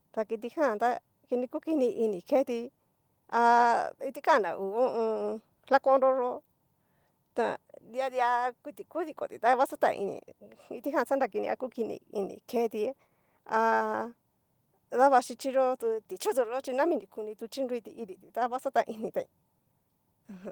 ta kitjan tá kini ngukini ini keti ha. kiti kan na ngu ho o on. lakonro yó, ta di'a di'a kuti ku dikonti ta va xatan ini, itijan xanra kini aku kini ini keti, ha dabaxhichiyó ti'chutu yó chi nami nikuni tu chinruiti iditi ta va xatán ini ajan.